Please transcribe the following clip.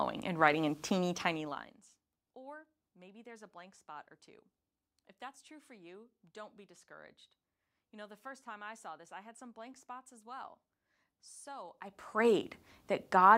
and writing in teeny tiny lines. Or maybe there's a blank spot or two. If that's true for you, don't be discouraged. You know, the first time I saw this, I had some blank spots as well. So I prayed that God